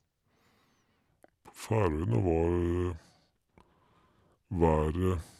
På Færøyene var været